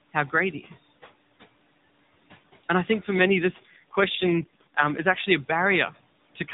how great He is? And I think for many, this question um, is actually a barrier to